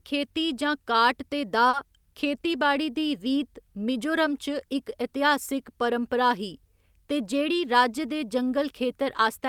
खेती जां काट ते दाह्‌‌ खेतीबाड़ी दी रीत मिजोरम च इक इतिहासक परंपरा ही ते जेह्‌‌ड़ी राज्य दे जंगल खेतर आस्तै